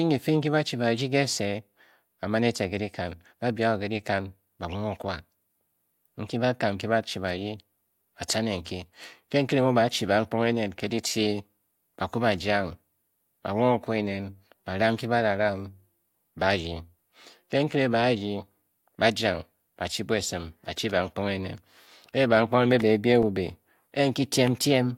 ki fiinki ba chi ba rdyi ke se e, ba man e tce ke dikan, ba bii akwu ke dikan ba wunghe okwa nki ba kan nki ba chi ba rdyi ba tca nr nki, ke nkere mu ba chi bankponghe ene ke ditce, bakwu ba jyang, ba ram nki ba da ram ba a rdyi ke nkere ba a-rdyi ba jyang, ba chi bua esin ba chi bankponghe enen, e e bankponghe mbe tiem tiem